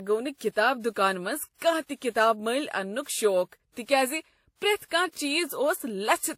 گوو نہٕ کتاب دکانہٕ منٛز کانٛہہ تِہ کتاب ملۍ اننُک شوق تِکیازِ پریتھ کانٛہہ چیز اوس لَژِھہٕ